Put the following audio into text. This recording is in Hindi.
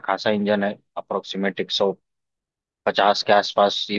खासा इंजन है अप्रोक्सीमेट एक सौ पचास के आसपास ये